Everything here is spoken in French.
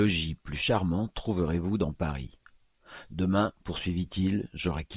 logis plus charmant trouverez-vous dans Paris ? Demain, poursuivit-il, j'aurai